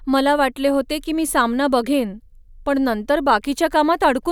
मला वाटले होते की मी सामना बघेन पण नंतर बाकीच्या कामात अडकून